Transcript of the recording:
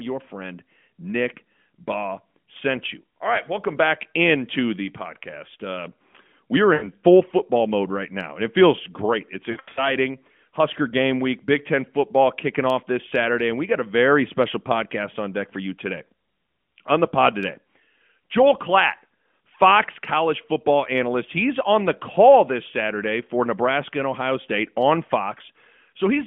your friend Nick Bahe sent you. All right, welcome back into the podcast. Uh, we are in full football mode right now, and it feels great. It's exciting. Husker game week, Big Ten football kicking off this Saturday, and we got a very special podcast on deck for you today. On the pod today, Joel Klatt Fox college football analyst. He's on the call this Saturday for Nebraska and Ohio State on Fox. So he's